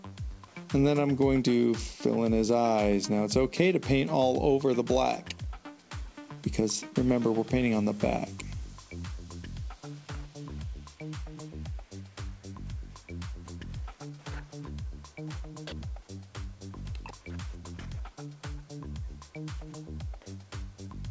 And then I'm going to fill in his eyes. Now it's okay to paint all over the black because remember we're painting on the back.